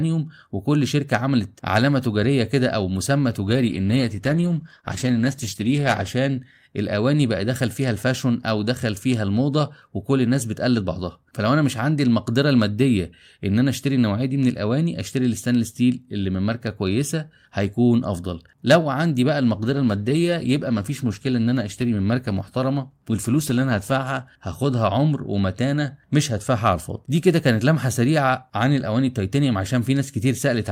وكل شركه عملت علامه تجاريه كده او مسمى تجاري ان هي تيتانيوم عشان الناس تشتريها عشان الاواني بقى دخل فيها الفاشون او دخل فيها الموضه وكل الناس بتقلد بعضها فلو انا مش عندي المقدره الماديه ان انا اشتري النوعيه دي من الاواني اشتري الستانلس ستيل اللي من ماركه كويسه هيكون افضل لو عندي بقى المقدره الماديه يبقى مفيش مشكله ان انا اشتري من ماركه محترمه والفلوس اللي انا هدفعها هاخدها عمر ومتانه مش هدفعها على الفاضي دي كده كانت لمحه سريعه عن الاواني التيتانيوم عشان في ناس كتير سالت